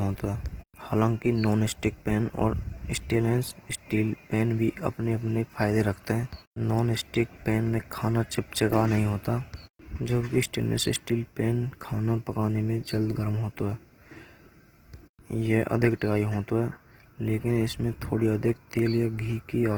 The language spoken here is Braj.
होते हैं। हालांकि नॉन स्टिक पैन और स्टेनलेस स्टील और भी अपने-अपने फायदे रखते हैं। नॉन स्टिक पैन में खाना चिपकता नहीं। जो भी स्टेनलेस स्टील पैन खाना पकाने में जल गर्म होते हैं। ये अधिक दवाइ होते हैं। लेकिन इसमें थोड़ी अधिक तेल की